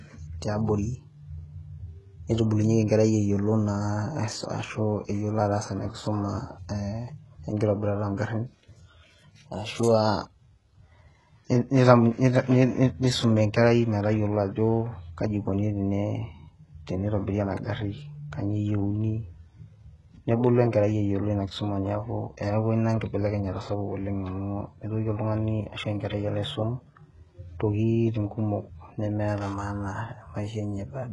tiabori, nitubulunyieki enerai eyiolo naa ashu eyiolo atasa ina kisuma enkitobirata oo igarin, ashuaa nisumi enkerai kaji ikoni tinitobiri ena gari , neeku eyawuw inkibelekenyat kumok.